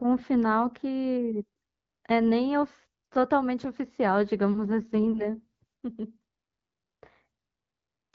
um final que é nem of- totalmente oficial, digamos assim, né?